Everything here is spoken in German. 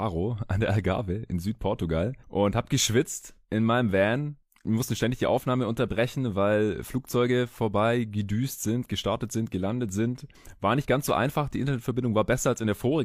Faro an der Algarve in Südportugal und habe geschwitzt in meinem Van. Wir mussten ständig die Aufnahme unterbrechen, weil Flugzeuge vorbei gedüst sind, gestartet sind, gelandet sind. War nicht ganz so einfach. Die Internetverbindung war besser als in der vorigen